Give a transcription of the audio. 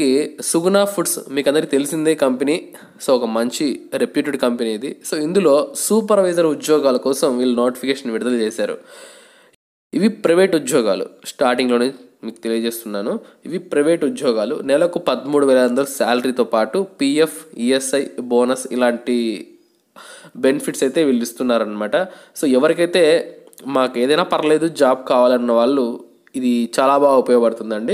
సుగుణా foods మీకు అందరికీ తెలిసిందే కంపెనీ సో ఒక మంచి రెప్యూటెడ్ కంపెనీ ఇది సో ఇందులో సూపర్వైజర్ ఉద్యోగాల కోసం వీళ్ళు నోటిఫికేషన్ విడుదల చేశారు ఇవి ప్రైవేట్ ఉద్యోగాలు స్టార్టింగ్లోనే మీకు తెలియజేస్తున్నాను ఇవి ప్రైవేట్ ఉద్యోగాలు నెలకు పదమూడు వేల ఐదు వందల శాలరీతో పాటు పిఎఫ్ ఈఎస్ఐ బోనస్ ఇలాంటి బెనిఫిట్స్ అయితే వీళ్ళు ఇస్తున్నారనమాట సో ఎవరికైతే మాకు ఏదైనా పర్లేదు జాబ్ కావాలన్న వాళ్ళు ఇది చాలా బాగా ఉపయోగపడుతుందండి